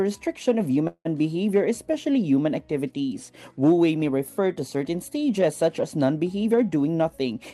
restriction of human behavior, especially human activities. Wu Wei may refer to certain stages such as non-behavior, doing nothing,